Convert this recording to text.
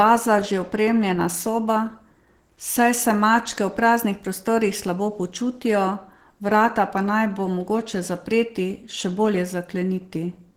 baza že opremljena soba, saj se mačke v praznih prostorih slabo počutijo, vrata pa naj bo mogoče zapreti, še bolje zakleniti.